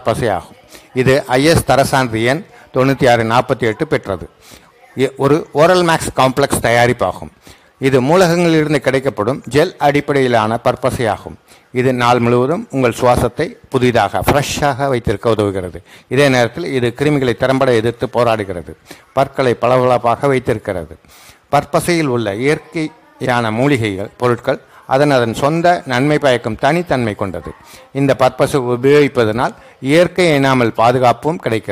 பர்பஸே ஆகும் இது ஐஎஸ் தரசான்று எண் தொண்ணூற்றி ஆறு நாற்பத்தி எட்டு பெற்றது ஒரு ஓரல் மேக்ஸ் காம்ப்ளெக்ஸ் தயாரிப்பாகும் இது மூலகங்களிலிருந்து கிடைக்கப்படும் ஜெல் அடிப்படையிலான பற்பசை ஆகும் இது நாள் முழுவதும் உங்கள் சுவாசத்தை புதிதாக ஃப்ரெஷ்ஷாக வைத்திருக்க உதவுகிறது இதே நேரத்தில் இது கிருமிகளை திறம்பட எதிர்த்து போராடுகிறது பற்களை பளபளப்பாக வைத்திருக்கிறது பற்பசையில் உள்ள இயற்கையான மூலிகைகள் பொருட்கள் அதன் அதன் சொந்த நன்மை பயக்கும் தனித்தன்மை கொண்டது இந்த பற்பசை உபயோகிப்பதனால் இயற்கை இனாமல் பாதுகாப்பும் கிடைக்கிறது